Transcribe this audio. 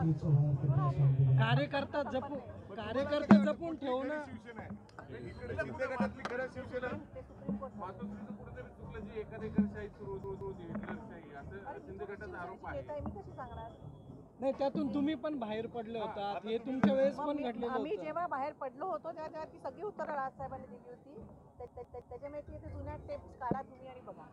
कार्यकर्ता जपून कार्यकर्ता जपून ठेवून ना नाही त्यातून तुम्ही पण बाहेर पडले होता हे तुमच्या वेळेस पण घडले आम्ही जेव्हा बाहेर पडलो होतो तेव्हा ती सगळी उत्तर राजसाहेबांनी दिली होती त्याच्यामुळे ती जुन्या टेप काढा तुम्ही आणि बघा